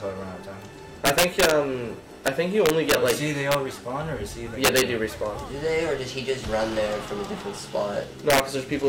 I run out of time. I think um, I think you only get oh, like. See, they all respawn, or is he? Like, yeah, they do respawn. Do they, or does he just run there from a different spot? No, because there's people